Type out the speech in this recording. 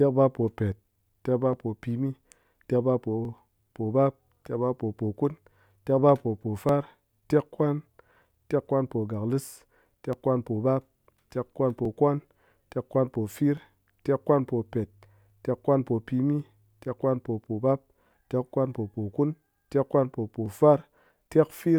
tekbap po pet, tekbap po pimi, tekbap po pobap, tekbap po pokun, tekbap po pofar, tekkwan. tekkwan po galis, tekkwan po bap, tekkwan po kwan, tekkwan po fir, tekkwan po pet, tekkwan po pimi, tekkwan po pobap, tekkwan po pokun, tekkwan po pofar, tekfir,